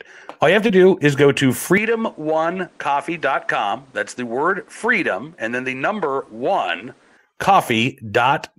All you have to do is go to FreedomOneCoffee.com. That's the word freedom and then the number one coffee.com